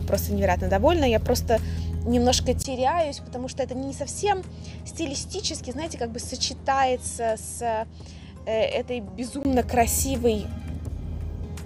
просто невероятно довольна. Я просто немножко теряюсь, потому что это не совсем стилистически, знаете, как бы сочетается с э, этой безумно красивой